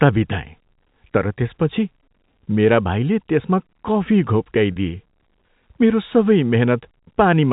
बिताएँ तर त्यसपछि मेरा भाइले त्यसमा कफी घोप्ट्याइदिए। मेरो सबै मेहनत पानीमा